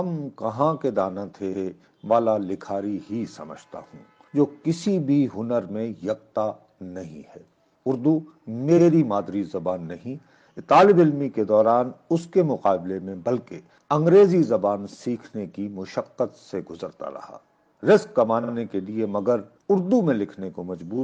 हम कहाँ के दाना थे वाला लिखारी ही समझता हूँ जो किसी भी हुनर में यकता नहीं है उर्दू मेरी मादरी ज़बान नहीं तालब इलमी के दौरान उसके मुकाबले में बल्कि अंग्रेज़ी ज़बान सीखने की मशक्क़त से गुजरता रहा रिस्क कमाने के लिए मगर उर्दू में लिखने को मजबूर